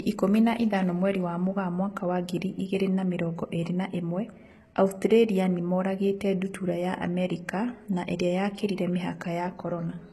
ikũmi na ithano mweri wa Mũgaa mwaka wa ngiri igĩrĩ na mĩrongo ĩrĩ na ĩmwe, Australia nĩmoragĩte ndutura ya Amerika na ĩrĩa yakĩrire mĩhaka ya Corona.